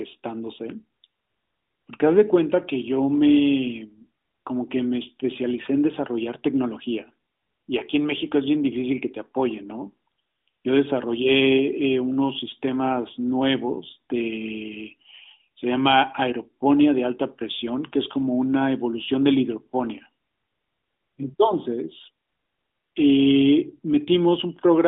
gestándose, porque haz de cuenta que yo me como que me especialicé en desarrollar tecnología y aquí en México es bien difícil que te apoyen, ¿no? Yo desarrollé eh, unos sistemas nuevos de, se llama aeroponía de alta presión, que es como una evolución de la hidroponía. Entonces, eh, metimos un programa